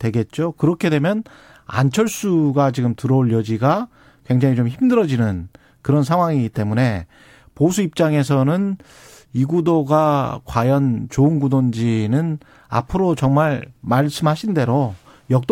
되겠죠. 그렇게 되면 안철수가 지금 들어올 여지가 굉장히 좀 힘들어지는 그런 상황이기 때문에 보수 입장에서는 이 구도가 과연 좋은 구도인지는 앞으로 정말 말씀하신 대로